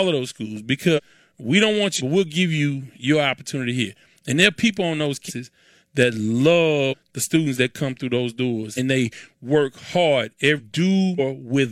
of those schools because we don't want but we'll give you your opportunity here. And there are people on those campuses that love the students that come through those doors and they work hard every do with